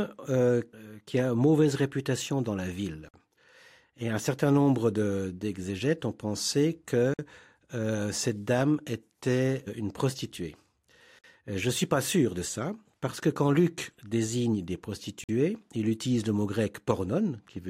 euh, qui a mauvaise réputation dans la ville. Et un certain nombre d'exégètes ont pensé que cette dame était une prostituée. Je ne suis pas sûr de ça. Parce que quand Luc désigne des prostituées, il utilise le mot grec pornon, qui veut